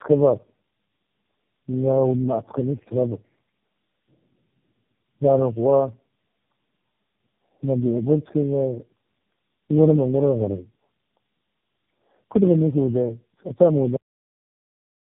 dbachkava ngaud ma’a pka nithara va vjar nuk ghwa ma gi’a gur chkani ngur ma ngura ghare ku dghi mik wude cha cham wude